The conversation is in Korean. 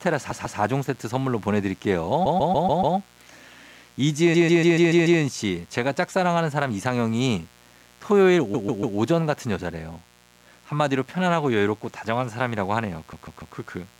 4종 세트 선물로 보내드릴게요. 이지은 씨, 제가 짝사랑하는 사람 이상형이 토요일 오전 같은 여자래요. 한마디로 편안하고 여유롭고 다정한 사람이라고 하네요. 크크.